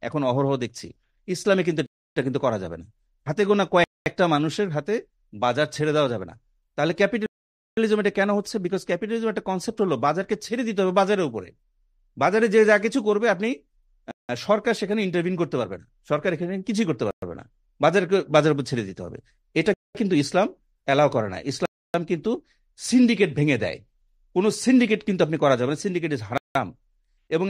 এখন অহরহ দেখছি ইসলামে কিন্তু এটা কিন্তু করা যাবে না হাতে গোনা কয়েকটা মানুষের হাতে বাজার ছেড়ে দেওয়া যাবে না তাহলে ক্যাপিটালিজম এটা কেন হচ্ছে বিকজ ক্যাপিটালিজম একটা কনসেপ্ট হলো বাজারকে ছেড়ে দিতে হবে বাজারের উপরে বাজারে যে যা কিছু করবে আপনি সরকার সেখানে ইন্টারভিন করতে পারবে না সরকার এখানে কিছুই করতে পারবে না বাজারকে বাজার উপর ছেড়ে দিতে হবে এটা কিন্তু ইসলাম অ্যালাউ করে না ইসলাম কিন্তু সিন্ডিকেট ভেঙে দেয় কোনো সিন্ডিকেট কিন্তু আপনি করা যাবে না সিন্ডিকেট ইজ হারাম এবং